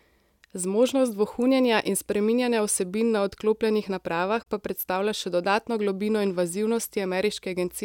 Zmožnost vohunjenja in spreminjanja vsebin na odklopljenih napravah pa predstavlja še dodatno globino invazivnosti ameriške agencije